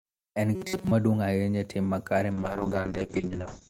En gi teko maduong� ahinya e tim makare mar oganda e pinyno.